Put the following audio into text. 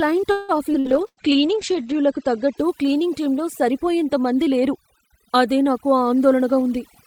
Client ఆఫీసులలో cleaning షెడ్యూళ్లకు తగ్గట్టు క్లీనింగ్ టీంలో సరిపోయేంత మంది లేరు. అదే నాకు ఆందోళనగా ఉంది.